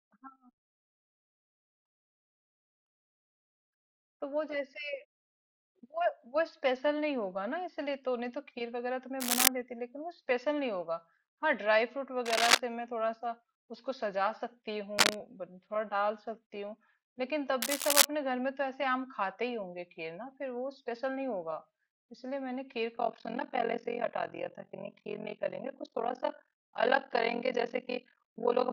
तो वो जैसे वो वो स्पेशल नहीं होगा ना इसलिए तो नहीं तो खीर वगैरह तो मैं बना देती लेकिन वो स्पेशल नहीं होगा हाँ ड्राई फ्रूट वगैरह से मैं थोड़ा सा उसको सजा सकती हूँ ब- थोड़ा डाल सकती हूँ लेकिन तब भी सब अपने घर में तो ऐसे आम खाते ही होंगे खीर ना फिर वो स्पेशल नहीं होगा इसलिए मैंने खीर का ऑप्शन ना पहले से ही हटा दिया था कि नहीं खीर नहीं करेंगे कुछ थोड़ा सा अलग करेंगे जैसे कि वो लोग